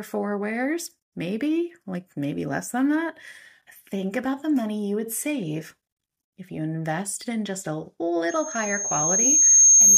four wears, maybe, like maybe less than that. Think about the money you would save if you invested in just a little higher quality and